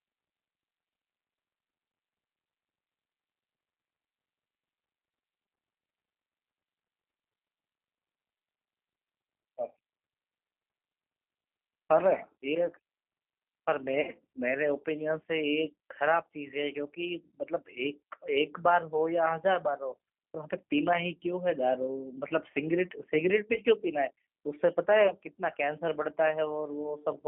पर ये पर मैं मेरे ओपिनियन से ये खराब चीज है क्योंकि मतलब एक एक बार हो या हजार बार हो वहां पे पीना ही क्यों है दारू मतलब सिगरेट सिगरेट भी क्यों पीना है उससे पता है कितना कैंसर बढ़ता है और वो सब